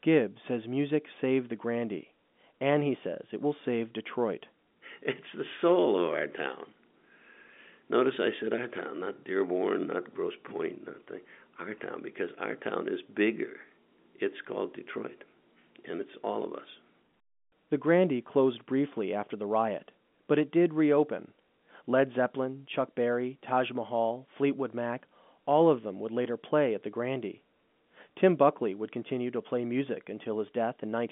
Gibbs says music saved the Grande, and he says it will save Detroit. It's the soul of our town. Notice I said our town, not Dearborn, not Grosse Pointe, not the, our town, because our town is bigger. It's called Detroit, and it's all of us. The Grande closed briefly after the riot, but it did reopen. Led Zeppelin, Chuck Berry, Taj Mahal, Fleetwood Mac, all of them would later play at the Grande. Tim Buckley would continue to play music until his death in